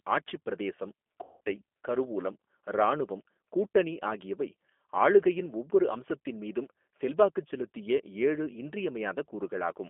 ஆட்சிப் பிரதேசம், கோட்டை, கருவூலம், இராணுவம், கூட்டணி ஆகியவை ஆளுகையின் ஒவ்வொரு அம்சத்தின் மீதும் செல்வாக்குச் செலுத்திய ஏழு இன்றியமையாத கூறுகளாகும்.